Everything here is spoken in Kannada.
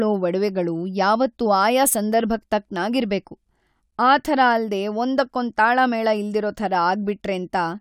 ಒಡವೆಗಳು ಯಾವತ್ತೂ ಆಯಾ ಸಂದರ್ಭಕ್ ತಕ್ಕನಾಗ್ ಇರ್ಬೇಕು. ಆ ಥರ ಅಲ್ದೇ ಒಂದಕ್ಕೊಂದ್‌ ತಾಳಮೇಳ ಇಲ್ದಿರೋ ಥರ ಆಗ್ಬಿಟ್ರೇಂತ